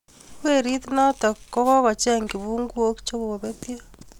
Werit notok ko kochengey kipungok che kobetyo